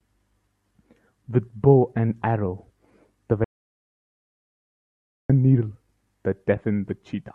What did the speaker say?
With bow and arrow the a needle that deafened the cheetah.